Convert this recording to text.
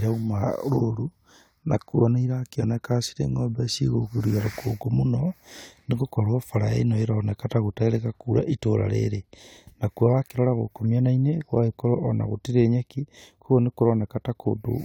irauma rũru nakuo nĩ irakĩoneka cirĩ ng'ombe cikũhuria rũkũngũ mũno, nĩ gukorwo bara ĩno ĩroneka ta gũterĩga kuura itũra rĩrĩ. Na kuo wakĩrora gũkũ mĩena-inĩ gũgagĩkorwo ona gũtirĩ nyeki, ũguo ni kũroneka ta kũndũ